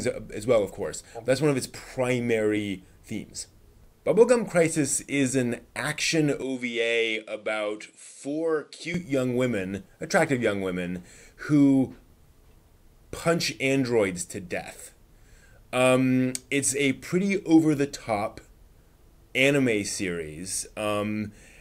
as well, of course. That's one of its primary themes. Bubblegum Crisis is an action OVA about four cute young women, attractive young women, who punch androids to death. Um, it's a pretty over the top anime series. Um,